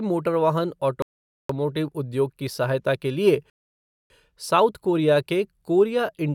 motor वाहन automotive उद्योग की सहायता के लिए साउथ कोरिया के कोरिया